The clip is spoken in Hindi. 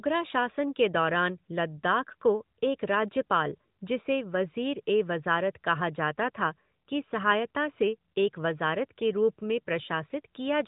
डोगरा शासन के दौरान लद्दाख को एक राज्यपाल, जिसे वज़ीर ए वज़ारत कहा जाता था, की सहायता से एक वज़ारत के रूप में प्रशासित किया